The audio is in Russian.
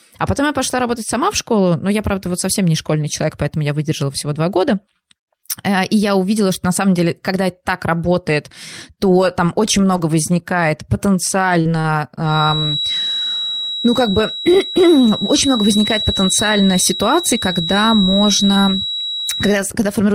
А потом я пошла работать сама в школу, но я, правда, вот совсем не школьный человек, поэтому я выдержала всего два года. Э, и я увидела, что на самом деле, когда это так работает, то там очень много возникает потенциально... Эм, ну, как бы очень много возникает потенциально ситуаций, когда можно когда, когда формируется